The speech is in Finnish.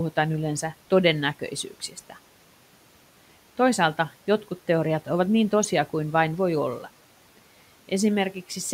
puhutaan yleensä todennäköisyyksistä – Toisaalta jotkut teoriat ovat niin tosia kuin vain voi olla. Esimerkiksi se